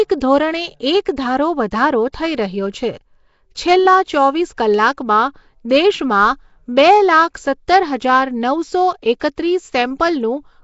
ધોરણે એકધારો વધારો થઈ રહ્યો છે છેલ્લા ચોવીસ કલાકમાં દેશમાં બે લાખ સત્તર હજાર નવસો એકત્રીસ સેમ્પલનું